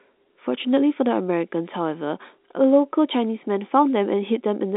fortunately for the Americans however a local Chinese man found them and hid them in the